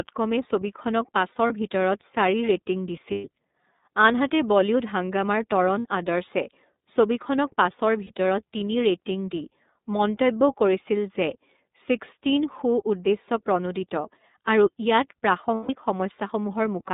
কমে ছবিখনক পাঁচৰ ভিতৰক চাৰি ৰেটিং দিছিল আনহাতে বলিউড হাঙ্গামাৰ তৰণ আদৰ্শে ছবিখনক পাঁচৰ ভিতৰত তিনি ৰেটিং দি মন্তব্য কৰিছিল যে ছিক্সটিন সু উদ্দেশ্যপ্ৰণোদিত আৰু ইয়াত প্ৰাসংগিক সমস্যাসমূহৰ